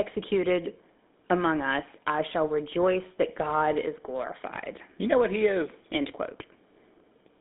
executed among us, I shall rejoice that God is glorified. You know what he is? End quote.